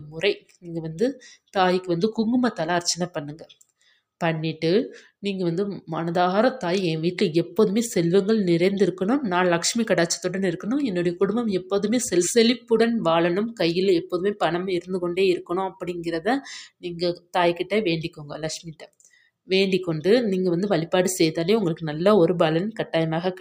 முறை நீங்கள் வந்து தாய்க்கு வந்து குங்குமத்தால் அர்ச்சனை பண்ணுங்கள் பண்ணிவிட்டு நீங்கள் வந்து மனதார தாய் என் வீட்டில் எப்போதுமே செல்வங்கள் நிறைந்திருக்கணும் நான் லக்ஷ்மி கடாச்சத்துடன் இருக்கணும் என்னுடைய குடும்பம் எப்போதுமே செல் செழிப்புடன் வாழணும் கையில் எப்போதுமே பணம் இருந்து கொண்டே இருக்கணும் அப்படிங்கிறத நீங்கள் தாய்கிட்ட வேண்டிக்கோங்க லக்ஷ்மிகிட்ட வேண்டிக் கொண்டு நீங்கள் வந்து வழிபாடு செய்தாலே உங்களுக்கு நல்ல ஒரு பலன் கட்டாயமாக